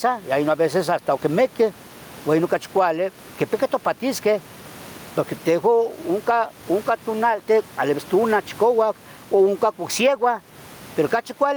uan niaveces hasta oc inmiquih uan ocachi cualeh quipia que topahtisqueh porque tehuan oncan tunalten alevis tonah chicauac o oncan pohsieua. Pero ocachi cuali